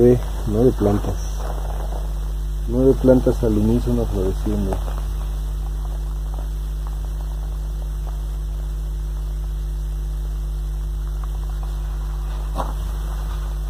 plantas. Nueve plantas al no floreciendo.